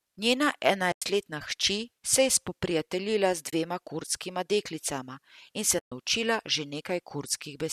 Njena enajstletna hči se je spoprijateljila z dvema kurdskima deklicama in se naučila že nekaj kurdskih